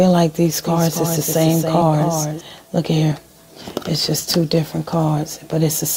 like these cards, it's the same cards. Look here. It's just two different cards, but it's the